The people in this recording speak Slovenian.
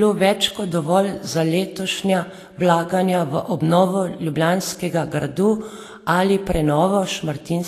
več kot dovolj za letošnja vlaganja v obnovo ljubljanskega gradu ali prenovo Šmartinskega